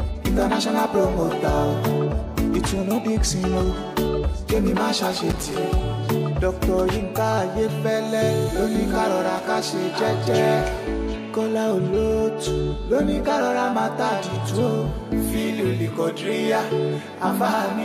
international promoter. Ìtùnú big sinu, Kémi má ṣàṣetì. Dr. Yinka Ayefẹ́lẹ́ ló ní ká rọra ká ṣe jẹ́jẹ́. Kọ́lá Olóòtú lóní kárọ̀rá máa tàdí tó fílù lìkọ̀díríyà àfààní